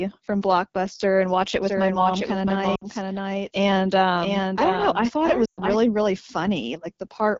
from Blockbuster, and watch it with my mom kind of nights. And um, I don't know, I thought it was really, really funny. Like the part